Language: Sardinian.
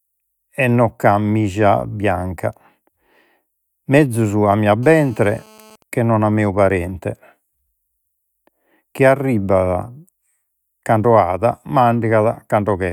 et non bianca, mezus a mia bentre, che non a meu parente, chie arribbat cando at, mandigat cando